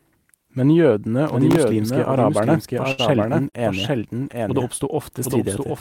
Men jødene og de muslimske araberne var sjelden enige, og det oppsto ofte stridigheter.